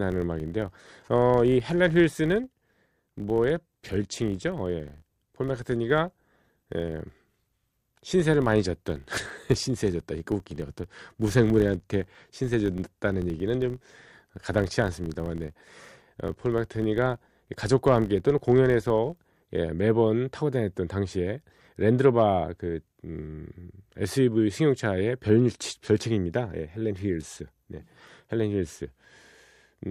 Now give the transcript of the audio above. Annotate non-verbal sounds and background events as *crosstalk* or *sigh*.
음악인데요. 어, 이 헬렌 휠스는 뭐의 별칭이죠. 어, 예. 폴 맥카트니가 예, 신세를 많이 졌던 *laughs* 신세 졌다 이거 웃기네 어떤 무생물한테 신세 졌다는 얘기는 좀 가당치 않습니다만 네. 어, 폴 맥카트니가 가족과 함께 또는 공연에서 예, 매번 타고 다녔던 당시에 랜드로바 그 음, SUV 승용차의 별, 별책입니다. 예, 헬렌 힐스. 네, 헬렌 힐스.